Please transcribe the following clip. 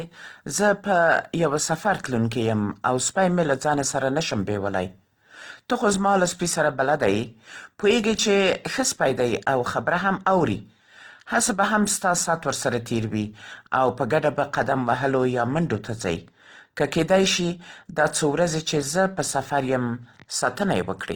زه په یو سفر تلونکې یم او سپی مې له ځانه سره نشم بېولای. ته خو زما له سپي سره بلده یې. پوهېږې چې ښه سپی دی او خبره هم اوري. هسې به هم ستا سات ورسره تېر وي او په ګډه به قدم وهلو یا منډو ته ځئ. که کېدای شي دا څو ورځې چې زه په سفر یم ساتنه یې وکړې!